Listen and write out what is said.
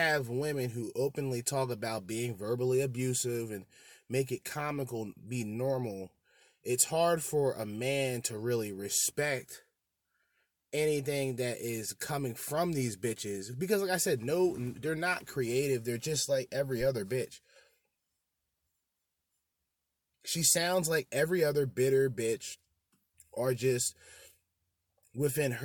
have women who openly talk about being verbally abusive and make it comical be normal it's hard for a man to really respect anything that is coming from these bitches because like i said no they're not creative they're just like every other bitch she sounds like every other bitter bitch or just within her